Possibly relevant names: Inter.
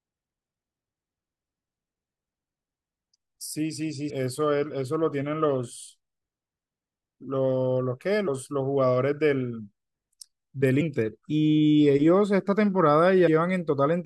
Sí, sí, sí, eso, es, eso lo tienen los, los, los, ¿qué? los, los jugadores del, del Inter. Y ellos esta temporada ya llevan en total entre